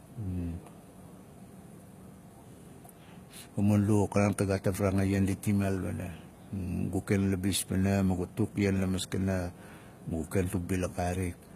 a mun luxa naan ka gaat a mu varaanga ian di tingaal wana gu ken libis pana ma gut tuk ian la maskana ma gu ken tukbilak kaarik